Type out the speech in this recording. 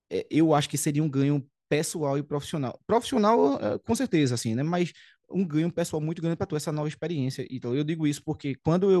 é, eu acho que seria um ganho pessoal e profissional. Profissional, é, com certeza, assim, né? Mas um ganho pessoal muito grande para tu, essa nova experiência. Então, eu digo isso porque quando eu